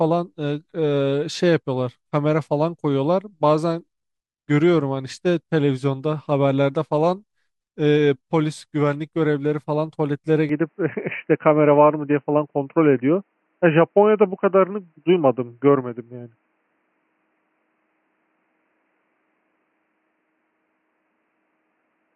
falan e, e, şey yapıyorlar. Kamera falan koyuyorlar. Bazen görüyorum hani işte televizyonda haberlerde falan e, polis güvenlik görevlileri falan tuvaletlere gidip işte kamera var mı diye falan kontrol ediyor. Ya Japonya'da bu kadarını duymadım, görmedim yani.